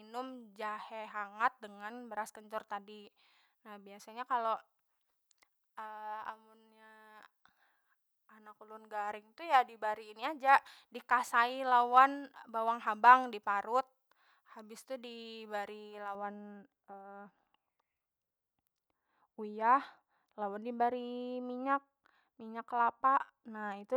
minum jahe hangat dengan beras kencur tadi, nah biasanya kalo amun nya anak ulun garing dibari ini aja dikasai'i lawan bawang habang diparut habis tu dibari lawan uyah lawan dibari minyak- minyak kelapa na itu